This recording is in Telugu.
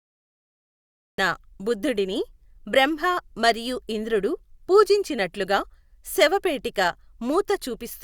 బుద్ధుడిని బ్రహ్మ మరియు ఇంద్రుడు పూజించినట్లుగా శవపేటిక మూత చూపిస్తుంది.